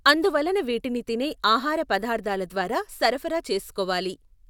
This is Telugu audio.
అందువలన వీటిని తినే ఆహార పదార్ధాల ద్వారా సరఫరా చేసుకోవాలి.